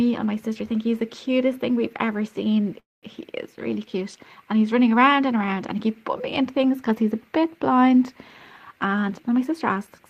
me and my sister think he's the cutest thing we've ever seen. He is really cute, and he's running around and around, and he keeps bumping into things because he's a bit blind. And then my sister asks,